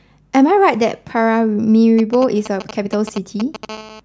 am I right that Paramaribo is a capital city